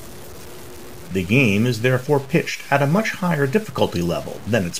The game is therefore pitched at a much higher difficulty level than its